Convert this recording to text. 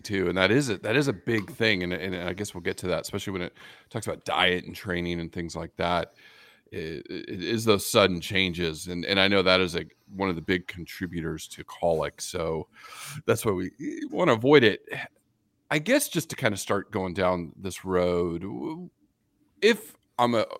too, and that is a, that is a big thing, and, and I guess we'll get to that, especially when it talks about diet and training and things like that is those sudden changes and and I know that is a one of the big contributors to colic so that's why we want to avoid it I guess just to kind of start going down this road if I'm a